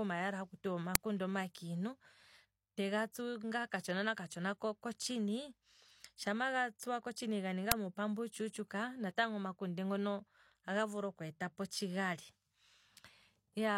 gomayala akutiwa omakunde omakiintu, te gatsu ngaa katshona nakatshona kotshini, shampa ga tsuwa kotshini ganinga uupambu uutshutshuka natango omakunde ngono aga vulu okweetapo otshigali,